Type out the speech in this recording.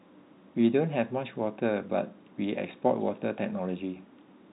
we don't have much water but we export water technology